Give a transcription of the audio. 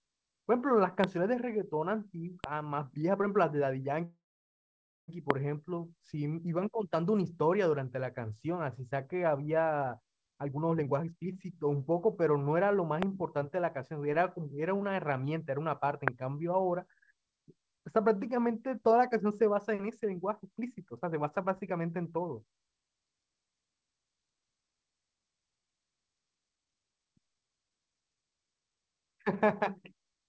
por ejemplo, las canciones de reggaetón antiguas, más viejas, por ejemplo, las de Daddy Yankee, por ejemplo, sí iban contando una historia durante la canción, así sea que había algunos lenguajes explícitos un poco, pero no era lo más importante de la canción, era, como- era una herramienta, era una parte, en cambio ahora O sea, prácticamente toda la canción se basa en ese lenguaje explícito, o sea, se basa básicamente en todo.